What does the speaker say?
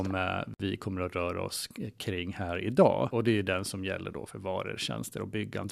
eh, vi kommer att röra oss kring här idag. Och det är ju den som gäller då för varor, tjänster och